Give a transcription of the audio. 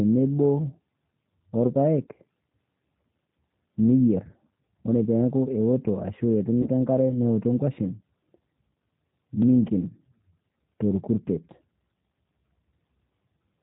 tenebo orpaek niyier, ore peaku eoto ashu etimita enkare neoto nkwashen ninken torkurtet.